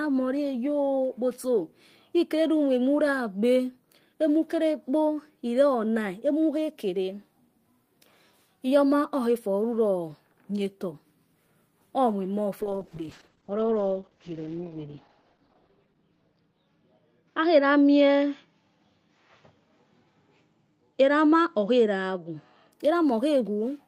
erama oli heye oo. opotso ekenumua muga gbo. emukelekpo. iyarena. umukhe kele iyoma okholulodator. umuamofor egbe. orelulo yolenuwele. akheramue akhomie erama. okheyakhu abe